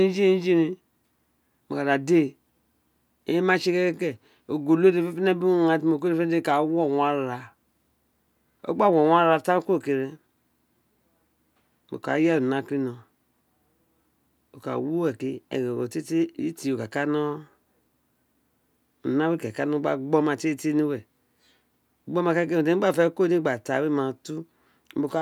jirin jerin mo ka da di ee eyl mo wa tie ke ke ke ke ke ogolo dede fē̱nē̱feṇe̱ urua ghaan dede fē̱nē̱fē̱nē̱ dede ka wo wa ara ti o gba wo wan ara kuro tan wo kāa yaya una kun hao ka wi uwe ke egoro tie tie ka no una we ka ka no gbo mo ka mu gbi oma tietie tie hr uwe ira uti mo gba fe̱ mu hr gba ta kuro mato mo ka